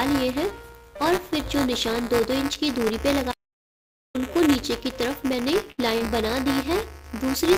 लिए हैं और फिर जो निशान दो दो इंच की दूरी पे लगाए उनको नीचे की तरफ मैंने लाइन बना दी है दूसरी